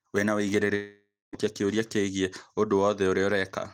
Wĩna wĩigĩrĩrĩki gũcokia kĩũria kĩgiĩ ũndũ wothe ũrĩa ũreka